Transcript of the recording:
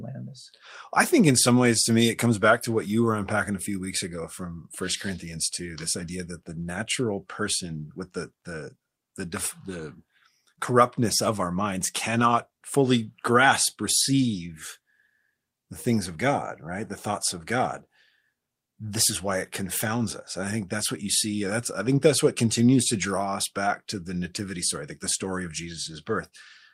land this. I think in some ways to me it comes back to what you were unpacking a few weeks ago from First Corinthians 2, this idea that the natural person with the the the def- the corruptness of our minds cannot fully grasp, receive the things of God, right? The thoughts of God. This is why it confounds us. I think that's what you see. That's I think that's what continues to draw us back to the nativity story, like the story of Jesus' birth,